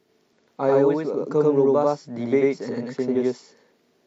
I always welcome robust debates and exchanges